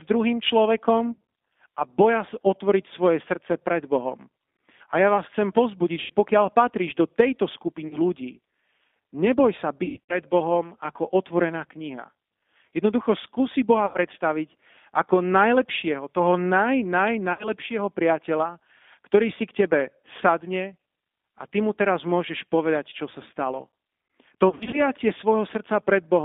druhým človekom a boja sa otvoriť svoje srdce pred Bohom. A ja vás chcem pozbudiť, pokiaľ patríš do tejto skupiny ľudí, Neboj sa byť pred Bohom ako otvorená kniha. Jednoducho skúsi Boha predstaviť ako najlepšieho, toho naj, naj, najlepšieho priateľa, ktorý si k tebe sadne a ty mu teraz môžeš povedať, čo sa stalo. To vyliatie svojho srdca pred